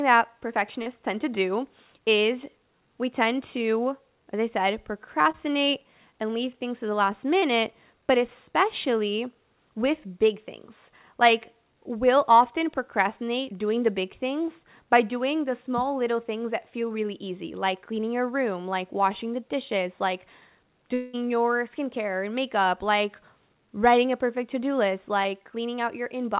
that perfectionists tend to do is we tend to as I said, procrastinate and leave things to the last minute, but especially with big things. Like, we'll often procrastinate doing the big things by doing the small little things that feel really easy, like cleaning your room, like washing the dishes, like doing your skincare and makeup, like writing a perfect to do list, like cleaning out your inbox,